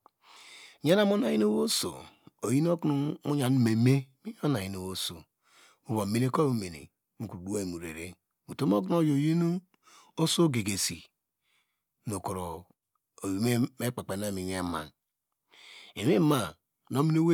yan am onuyan owei oso oyin okuno moyan mene mene miwin onayan ewei nu mova do yei morrere utom okonu oyi oyinu oso gegesi nu ewei nu mekpekpe oyi mu iwin ema miwim nu ommowei